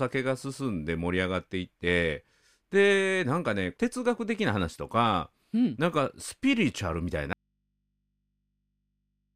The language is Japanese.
酒が進んで盛り上がっていってでなんかね哲学的な話とか、うん、なんかスピリチュアルみたいな。